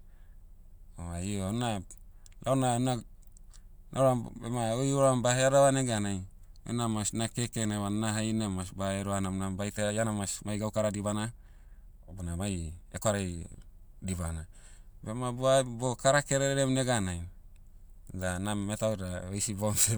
Oa io na, launa na- nauram bema oi ouram baheadava neganai, oina mas na keken eva na haine mas ba heroa namnam baitaia iana mas mai gaukara dibana, bona mai, hekwarai, dibana. Bema boa- boh kara kererem neganai, da na metau da oi sibom seh